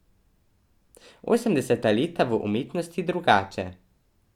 Osemdeseta leta v umetnosti drugače.